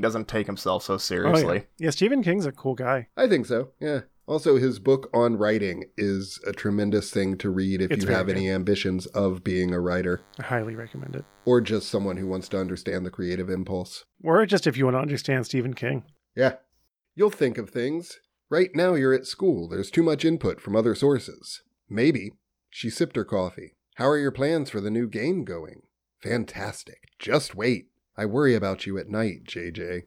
doesn't take himself so seriously. Oh, yeah. yeah, Stephen King's a cool guy. I think so. Yeah. Also, his book on writing is a tremendous thing to read if it's you have good. any ambitions of being a writer. I highly recommend it. Or just someone who wants to understand the creative impulse. Or just if you want to understand Stephen King. Yeah. You'll think of things. Right now, you're at school. There's too much input from other sources. Maybe. She sipped her coffee. How are your plans for the new game going? Fantastic. Just wait. I worry about you at night, JJ.